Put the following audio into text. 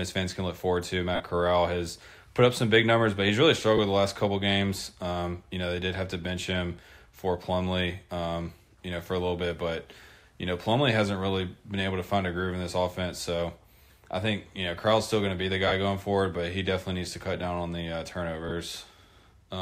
Miss fans can look forward to. Matt Corral has put up some big numbers, but he's really struggled the last couple games. Um, you know, they did have to bench him for Plumlee, um, you know, for a little bit, but you know, Plumlee hasn't really been able to find a groove in this offense. So I think you know Corral's still going to be the guy going forward, but he definitely needs to cut down on the uh, turnovers.